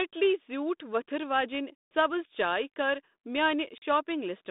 ٹٮ۪ٹلی زیوٗٹھ ؤتھرو اجٮ۪من سبٕز چاے کَر میانہِ شاپنگ لسٹہٕ